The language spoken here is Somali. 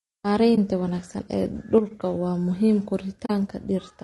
Maareynta wanaagsan ee dhulka waa muhiim koritaanka dhirta.